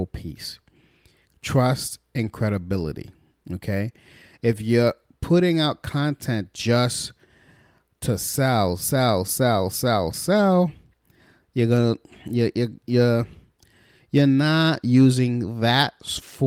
piece trust and credibility. Okay. If you're putting out content just to sell, sell, sell, sell, sell, you're gonna you're you're you're, you're not using that form